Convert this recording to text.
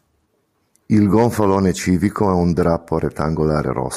Il gonfalone civico è un drappo rettangolare